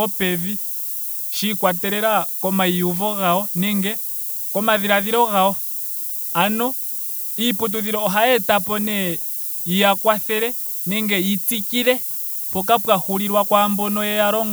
wopevi shiikwatelela komaivu gawo nenge komadhiladhilo gawo. Ano iiputudhilo ohayi etapo nee yiya kwathele nenge yi tsikile mpoka pwa hulilwa kwaamboka yeya